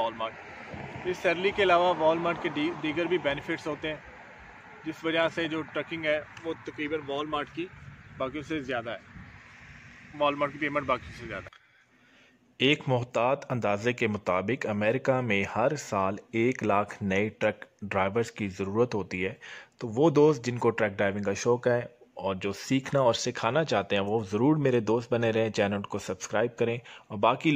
Walmart इस salary के अलावा वॉलमार्ट के दी, दीगर भी बेनिफिट्स होते हैं जिस वजह से जो ट्रकिंग है वो तकरीबन वॉलमार्ट की बाकियों से ज़्यादा है वॉलमार्ट की पेमेंट बाकी से ज़्यादा है एक महतात अंदाजे के मुताबिक अमेरिका में हर साल एक लाख नए ट्रक ड्राइवर्स की ज़रूरत होती है तो वो दोस्त जिनको ट्रक ड्राइविंग का शौक़ है और जो सीखना और सिखाना चाहते हैं वो ज़रूर मेरे दोस्त बने रहें चैनल को सब्सक्राइब करें और बाकी